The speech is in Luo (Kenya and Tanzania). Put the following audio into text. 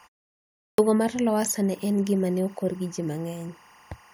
Dwogo mar Lowassa ne en gima ne okor gi ji mang`eny